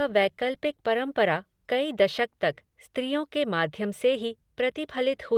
वैकल्पिक परम्परा, कई दशक तक, स्त्रियों के माध्यम से ही, प्रतिफलित